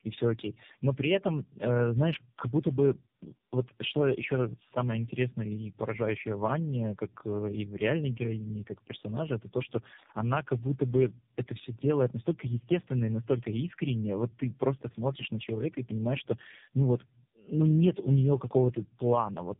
и все окей. Но при этом, э, знаешь, как будто бы вот что еще самое интересное и поражающее в Анне, как э, и в реальной героине, и как персонаже, это то, что она как будто бы это все делает настолько естественно и настолько искренне. Вот ты просто смотришь на человека и понимаешь, что, ну вот, ну, нет у нее какого-то плана вот